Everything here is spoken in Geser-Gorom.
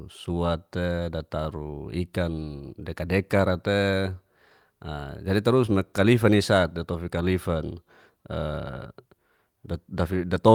suat te dataru ikan dek dekar te jadi me klifan sa'te datofi